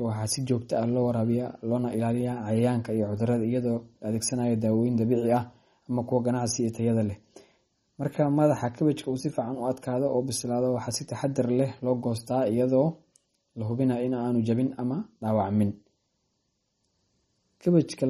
waxaa si joogto ah loo waraabiyaa, loogana ilaaliyaa cayayaanka iyo cudurrada iyadoo la adeegsanayo dawooyin dabiici ah ama kuwa ganacsi ee tayada leh. Marka madaxa kabaajka uu si fiican u adkaado oo u bislaado, waxa si taxaddar leh loo goostaa iyadoo la hubinayo in aanu jabin ama dhaawacmin. Kabaajka